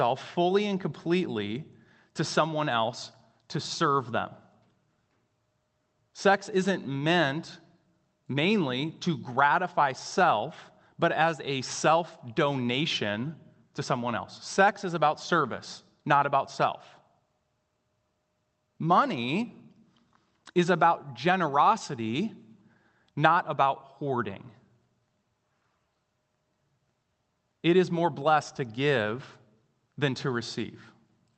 fully and completely to someone else to serve them. Sex isn't meant mainly to gratify self, but as a self donation to someone else. Sex is about service, not about self. Money is about generosity, not about hoarding. It is more blessed to give than to receive.